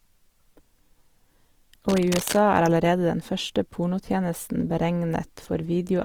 Og i USA er allerede den første pornotjenesten beregnet for